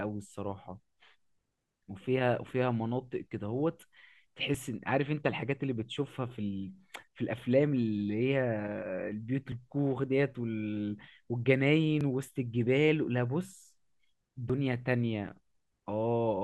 قوي الصراحة وفيها وفيها مناطق كده هوت تحس إن- عارف انت الحاجات اللي بتشوفها في ال... في الافلام اللي هي البيوت الكوخ ديت وال... والجناين وسط الجبال لا بص دنيا تانية اه